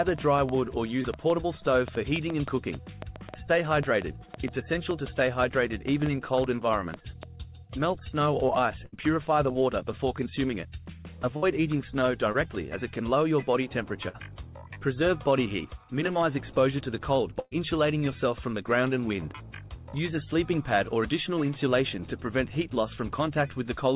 Gather dry wood or use a portable stove for heating and cooking. Stay hydrated. It's essential to stay hydrated even in cold environments. Melt snow or ice and purify the water before consuming it. Avoid eating snow directly as it can lower your body temperature. Preserve body heat. Minimize exposure to the cold by insulating yourself from the ground and wind. Use a sleeping pad or additional insulation to prevent heat loss from contact with the cold